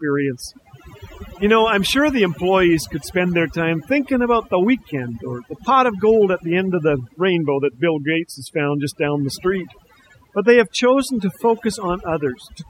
experience. You know, I'm sure the employees could spend their time thinking about the weekend or the pot of gold at the end of the rainbow that Bill Gates has found just down the street. But they have chosen to focus on others, to